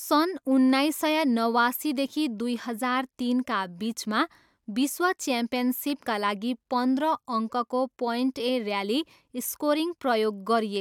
सन् उन्नाइस सय नवासीदेखि दुई हजार तिनका बिचमा विश्व च्याम्पियनसिपका लागि पन्ध्र अङ्कको प्वाइन्ट ए ऱ्याली स्कोरिङ प्रयोग गरिएको